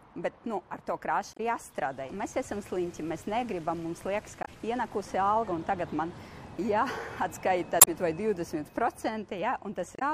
Bet nu, ar to krāšanu jāstrādā. Mēs esam slimti, mēs negribam. Mums liekas, ka ienākusi alga un tagad man jāatskaita 10 vai 20 procenti, ja, un tas